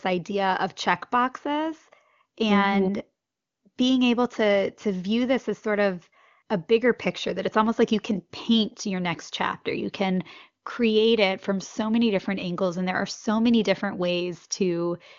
idea of check boxes and mm-hmm. being able to to view this as sort of a bigger picture that it's almost like you can paint your next chapter. You can create it from so many different angles and there are so many different ways to